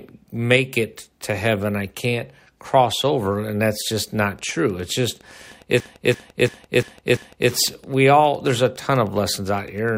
make it to heaven. I can't cross over, and that's just not true. It's just it's we all there's a ton of lessons out here, and we'd like to eliminate all of